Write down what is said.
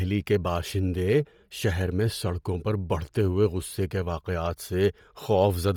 دہلی کے باشندے شہر میں سڑکوں پر بڑھتے ہوئے غصے کے واقعات سے خوف زدہ